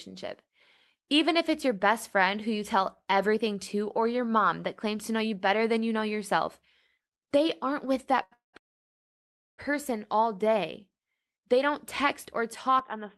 relationship. Even if it's your best friend who you tell everything to, or your mom that claims to know you better than you know yourself, they aren't with that person all day. They don't text or talk on the phone or see your partner